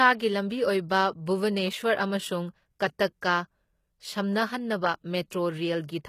ꯂꯝꯕꯤ ꯑꯣꯏꯕ ꯚꯨꯕꯅꯦꯁ꯭ꯋꯔ ꯑꯃꯁꯨꯡ ꯀꯠꯇꯛꯀ ꯁꯝꯅꯍꯟꯅꯕ ꯃꯦꯇ꯭ꯔꯣ ꯔꯦꯜꯒꯤ